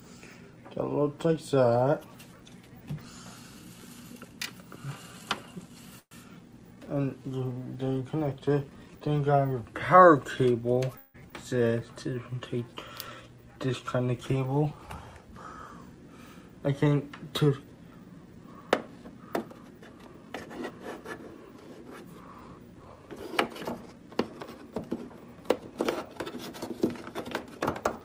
it looks like that. And you then connect it. Then got your power cable like this. to take this kind of cable. I can to